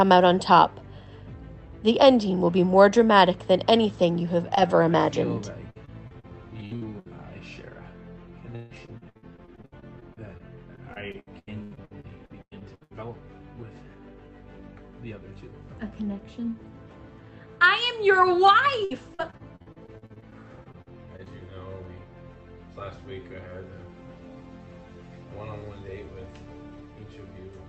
out on top? The ending will be more dramatic than anything you have ever imagined. you and I share a connection that I can't even begin to develop with the other two. A connection? I am your wife! As you know, we, last week I had a one-on-one -on -one date with each of you.